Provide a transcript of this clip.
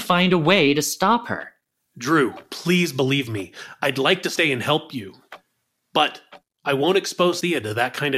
find a way to stop her. Drew, please believe me. I'd like to stay and help you. But I won't expose Thia to that kind